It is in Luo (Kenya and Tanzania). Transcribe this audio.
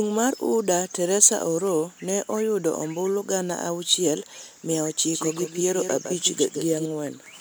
mar UDA, Teresa Oroo, ne oyudo ombulu gana auchiel, mia ochiko gi piero abich gi ang'wen.